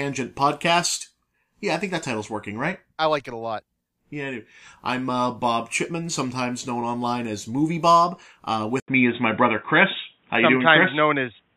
Tangent Podcast. Yeah, I think that title's working, right? I like it a lot. Yeah, I do. I'm uh, Bob Chipman, sometimes known online as Movie Bob. Uh, with me is my brother Chris. How sometimes you doing, Chris? known as